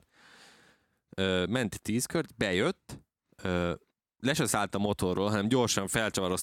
ö, ment 10 kört, bejött, ö, le se szállt a motorról, hanem gyorsan felcsavarozták